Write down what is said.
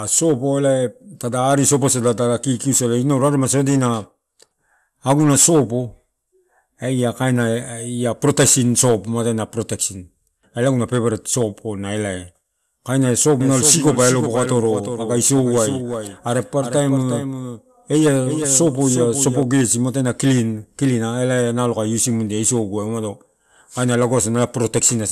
sopo ela tada ari soposada tada kikiusada, inau raremaisodina aguna sopo eh ia kaina protation soap muatai ena protation ela aguna favourate sopo na elai kainia sopo siko pe aloboko atoro aga isouai are paparataim eh. Ia sopo, sopogesi muatai ena klin, klina elai kain usesimudia isoguai kaina lago asana protation